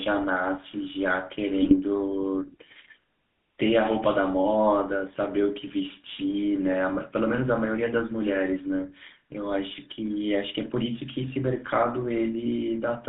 já nasce já querendo ter a roupa da moda, saber o que vestir, né? A ma- Pelo menos a maioria das mulheres, né? Eu acho que acho que é por isso que esse mercado ele dá